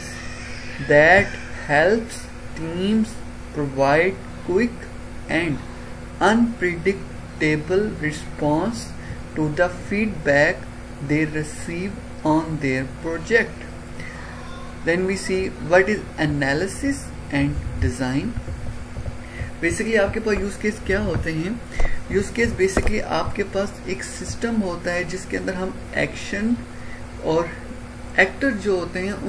that helps teams provide quick and unpredictable response to the feedback they receive on their project then we see what is analysis and design basically aapke paas use case kya hote hain use case basically आपके पास एक system होता है जिसके अंदर हम action और actor जो होते हैं